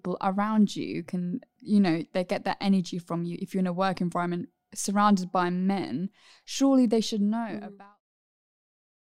around you can, you know, they get that energy from you. If you're in a work environment surrounded by men, surely they should know mm. about these issues as well